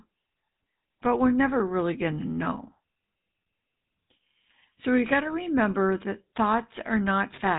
but we're never really going to know. So we have got to remember that thoughts are not facts.